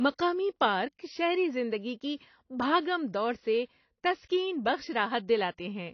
مقامی پارک شہری زندگی کی بھاگم دوڑ سے تسکین بخش راحت دلاتے ہیں۔